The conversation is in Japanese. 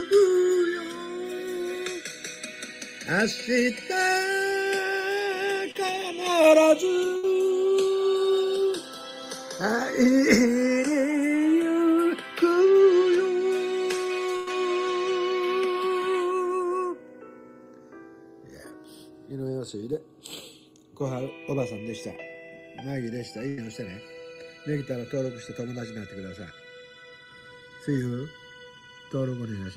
よ明日必ず会いに井上陽水で小春おばさんでしたナギでしたいいね押してねできたら登録して友達になってください See you 登録お願いし